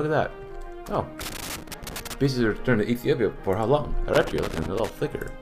Look at that. Oh. Pieces are returned to Ethiopia for how long? Eritrea looking a little thicker.